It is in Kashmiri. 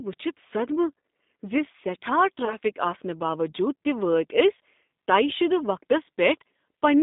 وٖچھتھ صدمہٕ ز سیٹھا ٹرٛیفک آسنہٕ باووٚجوٗد تہ وٲتۍ أسۍ طے شدٕ وقتس پیٹھ